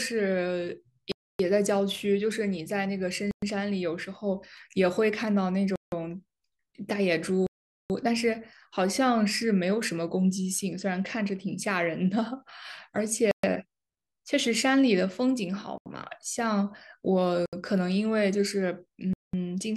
是也在郊区，就是你在那个深山里，有时候也会看到那种大野猪，但是好像是没有什么攻击性，虽然看着挺吓人的，而且确实山里的风景好嘛。像我可能因为就是嗯，经